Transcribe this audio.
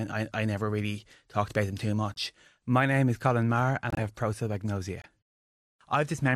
I, I I never really talked about them too much. My name is Colin Marr, and have prosopagnosia. I have this